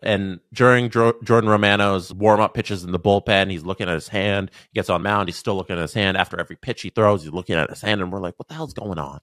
and during Jordan Romano's warm-up pitches in the bullpen, he's looking at his hand. He gets on mound, he's still looking at his hand. After every pitch he throws, he's looking at his hand, and we're like, "What the hell's going on? What